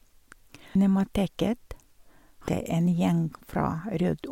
Cinemateket seg en gjeng fra "Rød